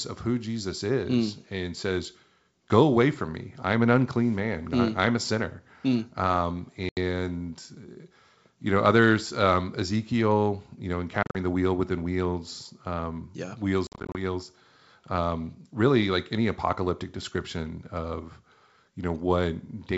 of who Jesus is mm. and says, Go away from me. I'm an unclean man. Mm. I, am a sinner. Mm. Um, and, uh, you know, others, um, Ezekiel, you know, encountering the wheel within wheels, um, yeah. wheels within wheels. Um, really, like any apocalyptic description of, you know, what